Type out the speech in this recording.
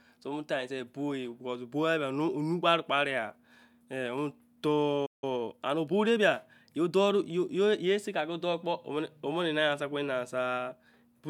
bo ba nu. Kpo ari kpo ye sei kpo mie kpo omere eni ansum kpo eni awure